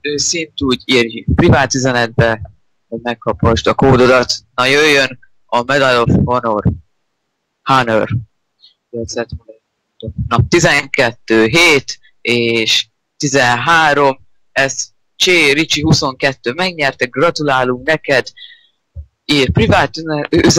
szintúgy írj privát üzenetbe, hogy megkapasd a kódodat. Na jöjjön a Medal of Honor. Honor. Na 12, 7 és 13, ez Csé Ricsi 22 megnyerte, gratulálunk neked, ír privát